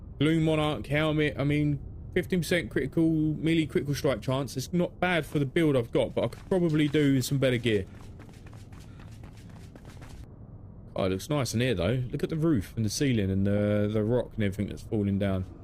Gloom Monarch helmet. I mean, 15% critical, melee critical strike chance. It's not bad for the build I've got, but I could probably do some better gear. Oh, it looks nice in here, though. Look at the roof and the ceiling and the, the rock and everything that's falling down.